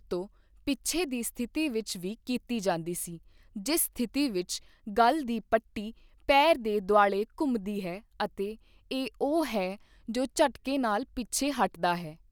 ਵਰਤੋਂ ਪਿੱਛੇ ਦੀ ਸਥਿਤੀ ਵਿੱਚ ਵੀ ਕੀਤੀ ਜਾਂਦੀ ਸੀ ਜਿਸ ਸਥਿਤੀ ਵਿੱਚ ਗਲ ਦੀ ਪੱਟੀ ਪੈਰ ਦੇ ਦੁਆਲੇ ਘੁੰਮਦੀ ਹੈ ਅਤੇ ਇਹ ਉਹ ਹੈ ਜੋ ਝਟਕੇ ਨਾਲ ਪਿੱਛੇ ਹੱਟਦਾ ਹੈ।